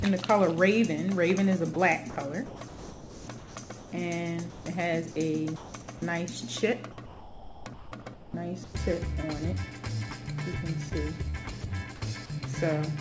in the color Raven. Raven is a black color. And it has a nice chip. Nice tip on it. You can see. So